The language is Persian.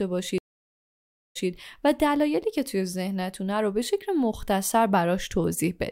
باشید و دلایلی که توی ذهنتونه رو به شکل مختصر براش توضیح